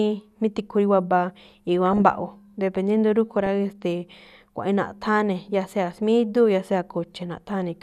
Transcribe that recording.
mí tikhu rí waba, i̱wa̱á mba̱ꞌo̱, dependiendo rúꞌkhue̱n rá, rí e̱ste̱e̱, kuaꞌnii naꞌtháán ne̱, ya sea smídú, ya sea ko̱che̱ naꞌtháán ne̱